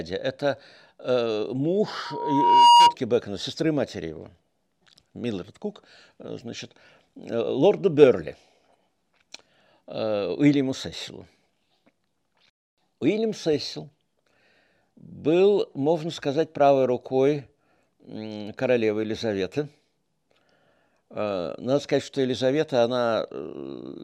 это э, муж э, тетки Бекона, сестры матери его, Миллард Кук, э, значит, э, лорду Берли, э, Уильяму Сесилу. Уильям Сесил был, можно сказать, правой рукой королевы Елизаветы. Э, надо сказать, что Елизавета, она, э,